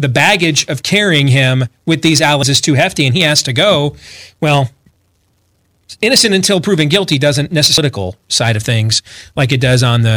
the baggage of carrying him with these allegations is too hefty and he has to go, well, innocent until proven guilty doesn't necessarily political side of things like it does on the